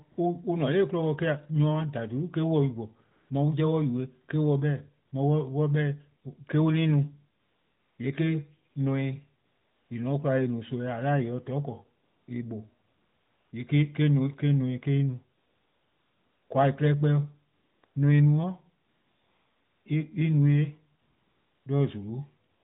'kmo bo eh-: nyor-a :dha :dhulu' on se yubo:, :mor an 'jeh :on yubo-eh, eh-: on se 'beh-dih:, :mor on 'beh-dih-eh :eh-:an no, :yee' eh-: neme: en no-a nimi :en :ne-a 'de 'kwla :a 'da :en se-a' 'toror' :korn, en :bo-a :yee' eh-: neme-a no. :koan:-a klehkpeh neme-a' no-a, en no-or 'de :zulu-',